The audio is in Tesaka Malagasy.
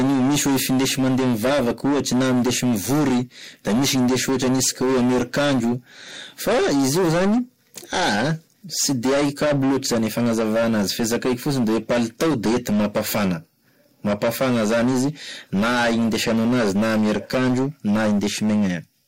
io, misy oe findesy mandeha mivavaky ohatry na mindesy mivory da misy gn'indesy ohatry gn'aniasika amin'ny erikandro, fa izy io zany ah ah ah sy de haiko aby lôtry zany e fagnazavà anazy fa e zakaiko fotsiny zany oe e palitao de enti-mampafana, mampafana zany izy na aia gn'indesanao anazy na ame erikandro na indesy megn'aia.